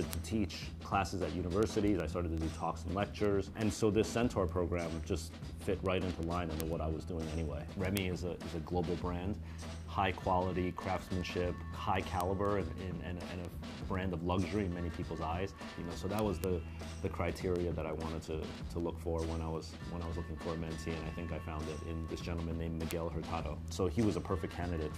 to teach classes at universities, I started to do talks and lectures and so this Centaur program just fit right into line into what I was doing anyway. Remy is a, is a global brand, high quality craftsmanship, high caliber and, and, and a brand of luxury in many people's eyes. You know, so that was the, the criteria that I wanted to, to look for when I was when I was looking for a mentee, and I think I found it in this gentleman named Miguel Hurtado. So he was a perfect candidate